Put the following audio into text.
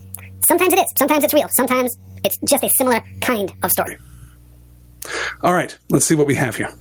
Sometimes it is. Sometimes it's real. Sometimes it's just a similar kind of story. All right, let's see what we have here.